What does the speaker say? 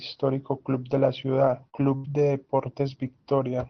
histórico club de la ciudad, Club de Deportes Victoria.